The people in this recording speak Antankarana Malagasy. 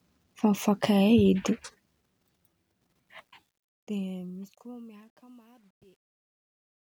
efa mifankahay edy, de misy koa miaraka maro be,